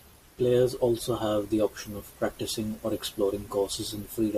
Players also have the option of practicing or exploring courses in "freeride"